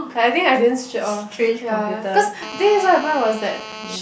like I think I didn't switch it off ya cause the thing is what happened was that she